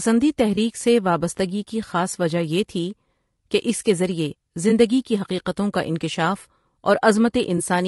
پسندی تحریک سے وابستگی کی خاص وجہ یہ تھی کہ اس کے ذریعے زندگی کی حقیقتوں کا انکشاف اور عظمت ِ انسانی